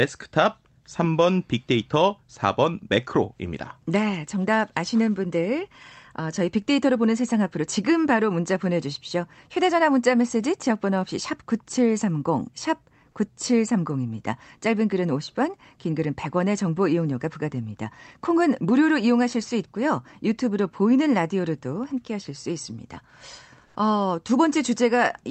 데스크탑, 3번 빅데이터, 4번 매크로입니다. 네, 정답 아시는 분들 어, 저희 빅데이터를 보는 세상 앞으로 지금 바로 문자 보내주십시오. 휴대전화 문자 메시지 지역번호 없이 샵 9730, 샵 9730입니다. 짧은 글은 50원, 긴 글은 100원의 정보 이용료가 부과됩니다. 콩은 무료로 이용하실 수 있고요. 유튜브로 보이는 라디오로도 함께 하실 수 있습니다. 어, 두 번째 주제가